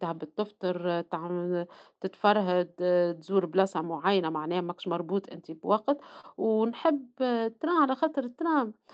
تهبط تفطر ، تعمل تتفرهد ، تزور بلاصة معينة معناها ماكش مربوط أنتي بوقت ، ونحب القطار على خاطر القطار